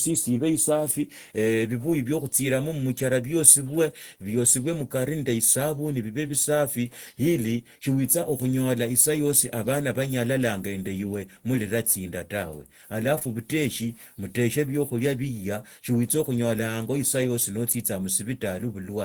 ibe idafi bibuyu bio khutsirama mmuchele biosibwe. Biosibwe mukari nende iabuni bibe bisafi ili siwitsa okhunyola isaa yotsi abana banyalalanga inda iwe norila tsinda tawe halafu buteshi muteshe biokhulia biiya siwitsa khunyola ongo isaa yesi notsitsaa musibitali obula